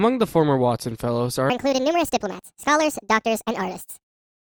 Among the former Watson Fellows are included numerous diplomats, scholars, doctors, and artists.